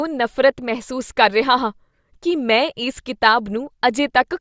ਨਫ਼ਰਤ ਮਹਿਸੂਸ ਕਰ ਰਿਹਾ ਹਾਂ ਕੀ ਮੈਂ ਇਸ ਕਿਤਾਬ ਨੂੰ ਅਜੇ ਤੱਕ